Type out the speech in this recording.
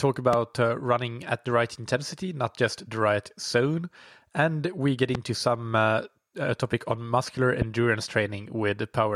talk about uh, running at the right intensity, not just the right zone, and we get into some a uh, uh, topic on muscular endurance training with power